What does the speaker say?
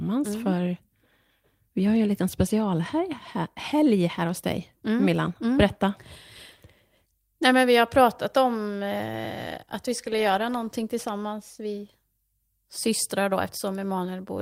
Mm. För vi har ju en liten specialhelg här hos dig, mm. Milan. Mm. Berätta. Nej, men vi har pratat om eh, att vi skulle göra någonting tillsammans, vi systrar då, eftersom Emanuel bor